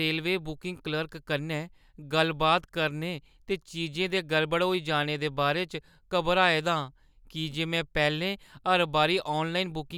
railway booking clerk कन्नै गल्ल-बात करने ते चीजें दे गड़बड़ होई जीने दे बारे च घबराए दा आं, की जे में पैह्‌लें हर बारी ऑनलाइन बुकिंग